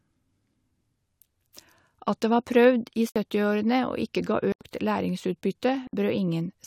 At det var prøvd i 70-årene og ikke ga økt læringsutbytte, brød ingen